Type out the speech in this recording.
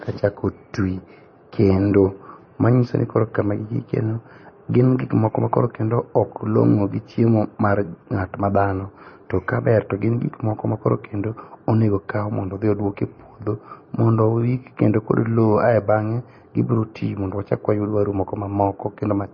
chako twi kendo, manyiso ni koro kama gigikieno, gin gik moko makoro kendo ok long'o gi chiemo mar ng'at ma dhano, to kaber to gin gik moko makoro kendo onego okaw mondo odhi odwok e puodho, mondo oik kendo kod lowo ae bang'e, gibiro ti mondo wachak wayud waru moko mamoko kendo